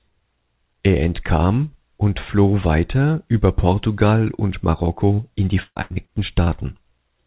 Er entkam und floh weiter über Portugal und Marokko in die Vereinigten Staaten.